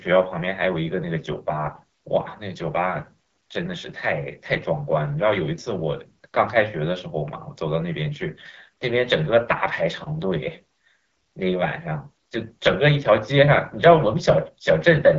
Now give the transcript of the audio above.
学校旁边还有一个那个酒吧，哇，那个酒吧真的是太太壮观了你知道有一次我刚开学的时候嘛，我走到那边去，那边整个大排长队，那个晚上就整个一条街上，你知道我们小小镇本